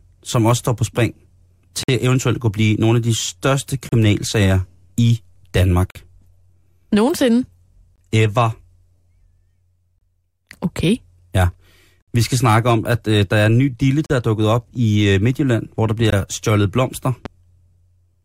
som også står på spring til at eventuelt kunne blive nogle af de største kriminalsager i Danmark. Nogensinde? Ever. Okay. Ja. Vi skal snakke om, at øh, der er en ny dille, der er dukket op i øh, Midtjylland, hvor der bliver stjålet blomster